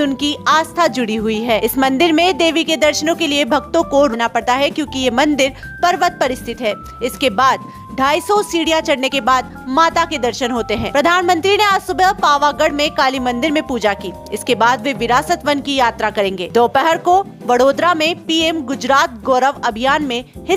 उनकी आस्था जुड़ी हुई है इस मंदिर में देवी के दर्शनों के लिए भक्तों को लेना पड़ता है क्योंकि ये मंदिर पर्वत पर स्थित है इसके बाद 250 सीढ़िया चढ़ने के बाद माता के दर्शन होते हैं प्रधानमंत्री ने आज सुबह पावागढ़ में काली मंदिर में पूजा की इसके बाद वे विरासत वन की यात्रा करेंगे दोपहर को वडोदरा में पीएम गुजरात गौरव अभियान में